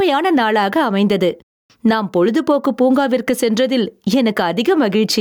அருமையான நாளாக அமைந்தது. நாம் பொழுதுபோக்கு பூங்காவிற்கு சென்றதில் எனக்கு அதிக மகிழ்ச்சி.